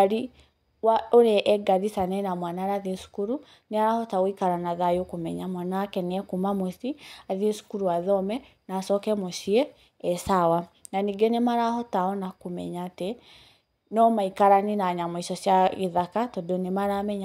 ũrĩa e Garissa na ena mwana arathiĩ cukuru nĩarahota gũikara na thayũ kũmenya mwana wake nĩekuma muciĩ, athiĩ cukuru athome, na acoke muciĩ ee sawa. Na ningĩ nĩmarahota ona kũmenya atĩ no maikaranie na nyamũ icio cia gĩthaka tondũ nĩmaramenya